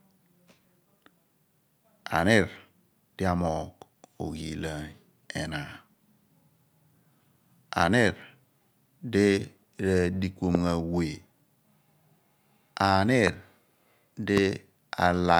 anir di amoogh oghilaany enaan anir di r'adiikuom ghan we, anir di a